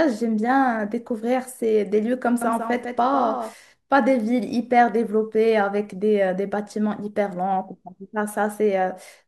j'aime bien découvrir ces, des lieux comme ça, en fait, pas, pas des villes hyper développées avec des, euh, des bâtiments hyper longs. Ça, ça c'est euh,